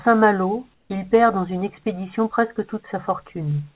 Saint-Malo, il perd dans une expédition presque toute sa fortune.